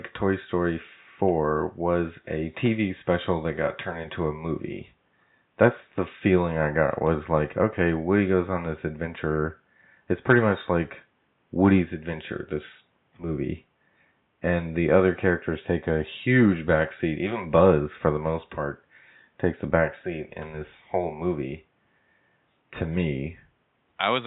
Toy Story 4 was a TV special that got turned into a movie. That's the feeling I got was like, okay, Woody goes on this adventure. It's pretty much like Woody's adventure, this movie. And the other characters take a huge backseat. Even Buzz, for the most part, takes a backseat in this whole movie to me. I was